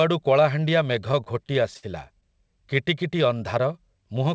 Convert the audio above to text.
କୁଆଡ଼ୁ କଳାହାଣ୍ଡିଆ ମେଘ ଘୋଟିଆସିଲା, କିଟିକିଟି ଅନ୍ଧାର,